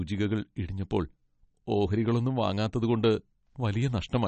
സൂചികകൾ ഇടിഞ്ഞപ്പോൾ ഓഹരികളൊന്നും വാങ്ങാത്തതു കൊണ്ട് വലിയ നഷ്ടമായി.